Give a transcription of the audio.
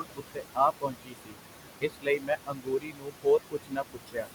ਉੱਤੇ ਆ ਪਹੁੰਚੀ ਸੀ, ਇਸ ਲਈ ਮੈਂ ਅੰਗੂਰੀ ਨੂੰ ਹੋਰ ਕੁਛ ਨਾ ਪੁੱਛਿਆ.